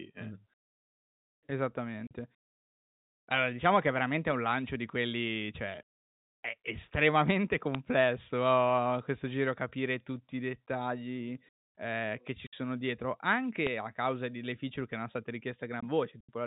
Eh. Esattamente. Allora, diciamo che veramente è un lancio di quelli, cioè, è estremamente complesso oh, questo giro capire tutti i dettagli eh, che ci sono dietro, anche a causa delle feature che erano state richieste a gran voce, tipo la